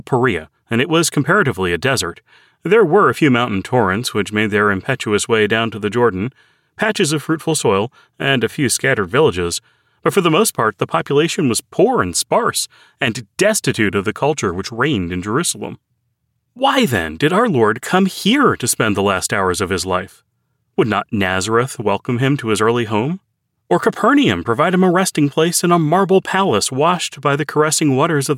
Perea, and it was comparatively a desert. There were a few mountain torrents which made their impetuous way down to the Jordan, patches of fruitful soil, and a few scattered villages, but for the most part the population was poor and sparse, and destitute of the culture which reigned in Jerusalem. Why then did our Lord come here to spend the last hours of his life? Would not Nazareth welcome him to his early home? Or Capernaum provide him a resting place in a marble palace washed by the caressing waters of